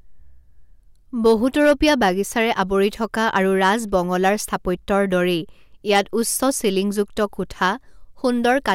বহুতৰপীয়া বাগিচাৰে আৱৰি থকা আৰু ৰাজ বঙলা ৰ স্থাপত্যৰ দৰেই ইয়াত উচ্চ চিলিংযুক্ত কোঠা, সুন্দৰ